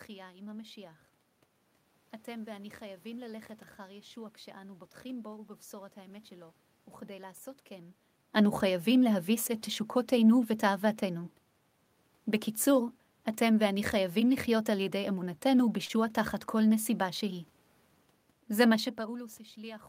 לתחייה עם המשיח. אתם ואני חייבים ללכת אחר ישוע כשאנו בוטחים בו ובבשורת האמת שלו, וכדי לעשות כן, אנו חייבים להביס את תשוקותינו ותאוותינו. בקיצור, אתם ואני חייבים לחיות על ידי אמונתנו בישוע תחת כל נסיבה שהיא. זה מה שפאולוס השליח